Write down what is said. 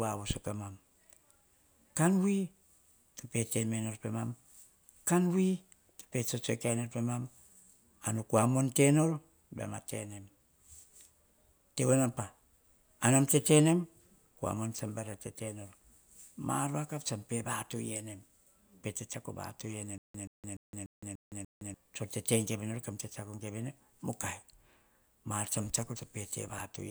waso kamam. Kanwi to te tememem kua mon tsabair a tete nor ma ar vakavav tsam pe vatoi emem, pe tsitsiako vatoi emem tor tetegeve nor kam tsitsiako geve nem mukai maar tsam tsiako tsa pe te vatoi